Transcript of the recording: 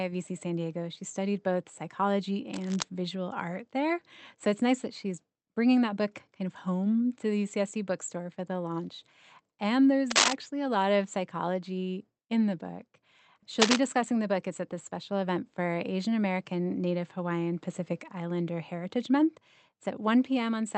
of UC San Diego. She studied both psychology and visual art there. So it's nice that she's bringing that book kind of home to the UCSD bookstore for the launch. And there's actually a lot of psychology in the book. She'll be discussing the book. It's at this special event for Asian American, Native Hawaiian, Pacific Islander Heritage Month. It's at 1 p.m. on